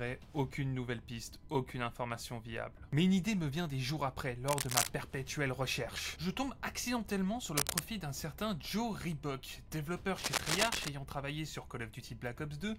aucune nouvelle piste, aucune information viable. Mais une idée me vient des jours après, lors de ma perpétuelle recherche. Je tombe accidentellement sur le profit d'un certain Joe Reebok, développeur chez Treyarch ayant travaillé sur Call of Duty Black Ops 2,